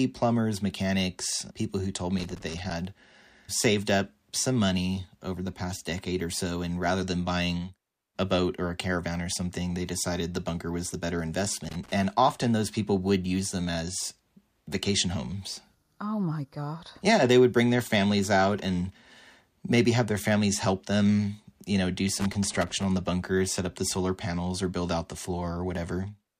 plumbers, mechanics, people who told me that they had saved up some money over the past decade or so. And rather than buying a boat or a caravan or something, they decided the bunker was the better investment. And often those people would use them as vacation homes. Oh my God. Yeah, they would bring their families out and maybe have their families help them, you know, do some construction on the bunker, set up the solar panels or build out the floor or whatever